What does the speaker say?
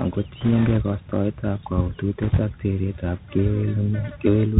kotokyingei kostoetab koututet ak teretab kewelutik.